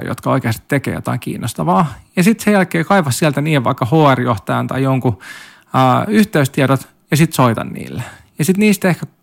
jotka oikeasti tekee jotain kiinnostavaa. Ja sitten sen jälkeen kaiva sieltä niin vaikka HR-johtajan tai jonkun ää, yhteystiedot ja sitten soita niille. Ja sitten niistä ehkä